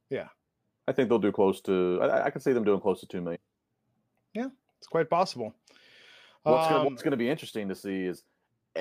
Yeah. I think they'll do close to, I, I could see them doing close to 2 million. Yeah, it's quite possible. What's um, going to be interesting to see is,